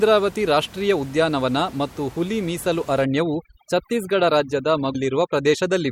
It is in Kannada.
ಇಂದ್ರಾವತಿ ರಾಷ್ಟ್ರೀಯ ಉದ್ಯಾನವನ ಮತ್ತು ಹುಲಿ ಮೀಸಲು ಅರಣ್ಯವು ಛತ್ತೀಸ್ಗಢ ರಾಜ್ಯದ ಮಗ್ಗುಲಿನಲ್ಲಿರುವ ಪ್ರದೇಶದಲ್ಲಿವೆ.